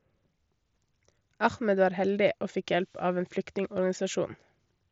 Ahmed var heldig, og fikk hjelp av en flyktningorganisasjon.